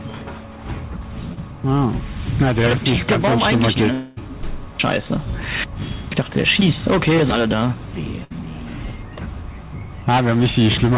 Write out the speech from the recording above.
Ah. Na, der ist nicht ganz ein schlimmer ne? Gegner. Scheiße. Ich dachte, der schießt. Okay, ist alle da. Ah, wir haben nicht die schlimmeren